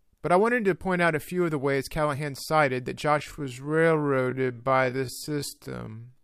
But I wanted to point out a few of the ways Callahan cited that Josh was railroaded by the system.